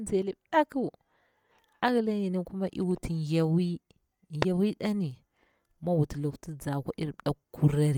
nzailip ɗɗaku, a hila yini kuma iy wuti thlewi, mthlewir migwuti loktibza kwa irip ɗɗakkurari,